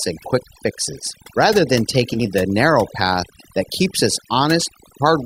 and quick fixes, rather than taking the narrow path that keeps us honest,